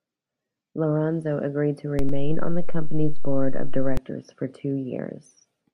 Lorenzo agreed to remain on the company's Board of Directors for two years.